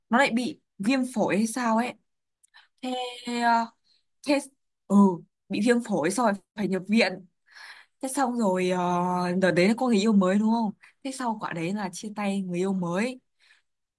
nó lại bị viêm phổi hay sao ấy thế ờ, thế ừ bị viêm phổi xong rồi phải nhập viện Thế xong rồi ờ, đợt đấy là có người yêu mới đúng không? Thế sau quả đấy là chia tay người yêu mới.